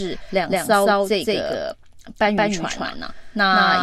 是两艘这个斑鱼船呢。那